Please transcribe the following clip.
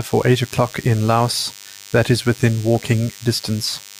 for eight o'clock in Laos that is within walking distance